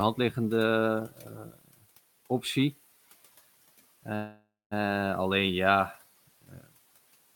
hand liggende optie. alleen ja,